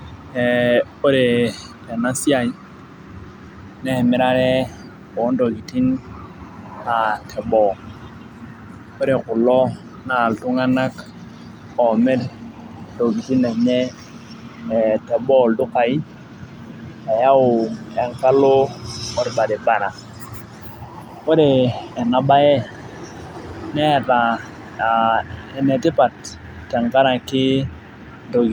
Ee ore enasia na emirare ontokitin teboo ore kulo na ltunganak omir ntokitin enye teboo ldukaieyau enkalo orbaribara ore enabae neeta enetipat tenkaraki